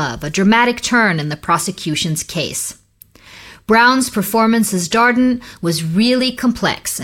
glove, a dramatic turn in the prosecution's case. Brown's performance as Darden was really complex